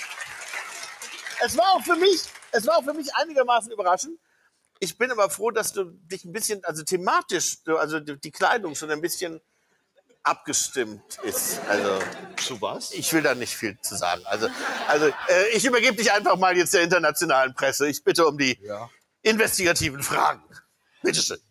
Es war auch für mich, es war auch für mich einigermaßen überraschend. Ich bin aber froh, dass du dich ein bisschen, also thematisch, also die Kleidung schon ein bisschen abgestimmt ist. Also zu was? Ich will da nicht viel zu sagen. Also, also äh, ich übergebe dich einfach mal jetzt der internationalen Presse. Ich bitte um die ja. investigativen Fragen. Bitte schön.